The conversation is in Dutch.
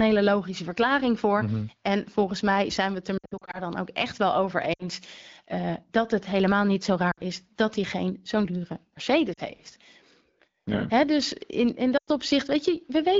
hele logische verklaring voor. Mhm. En volgens mij zijn we het er met elkaar dan ook echt wel over eens... Eh, dat het helemaal niet zo raar is dat hij geen zo'n dure Mercedes heeft. Hè, dus in, in dat opzicht, weet je, we weten